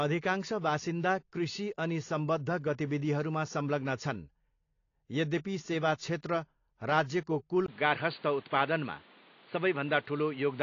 अधिकांश बासिन्दा कृषि अनि सम्बद्ध गतिविधिहरूमा संलग्न छन्, यद्यपि सेवा क्षेत्र राज्यको कुल गार्हस्थ उत्पादनमा सबैभन्दा ठुलो